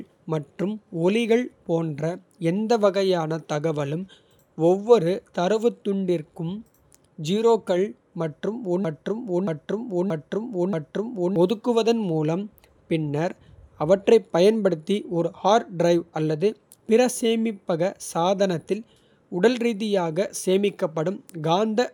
அல்லது. ஒலிகள் போன்ற எந்த வகையான தகவலும், ஒவ்வொரு. தரவுத் துண்டிற்கும் 0கள் மற்றும் ஒதுக்குவதன் மூலம் பின்னர் அவற்றைப். பயன்படுத்தி ஒரு ஹார்ட் டிரைவ் அல்லது பிற சேமிப்பக. சாதனத்தில் உடல் ரீதியாக சேமிக்கப்படும். காந்த